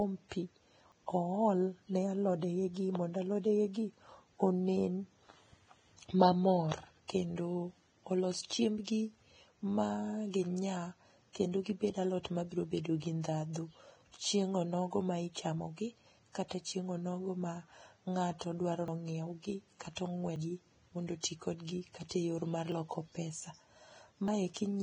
oom pi oolne alodegegi mondo alodegegi onen mamor kendo olos chiembgi maginya kendo gibed alot mabirobedo gi ndhadhu chieng' onogo maichamogi kata chieng' onogo ma ng'ato dwaro nong'iewgi katong'wedgi mondo oti kodgi kata e yor mar loko pesa. Maeki